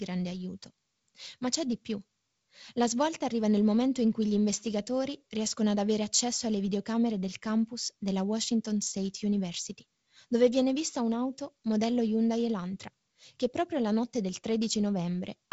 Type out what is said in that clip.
grande aiuto. Ma c'è di più. La svolta arriva nel momento in cui gli investigatori riescono ad avere accesso alle videocamere del campus della Washington State University, dove viene vista un'auto modello Hyundai Elantra, che proprio la notte del 13 novembre,